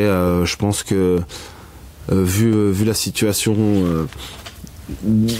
euh, je pense que euh, vu, vu la situation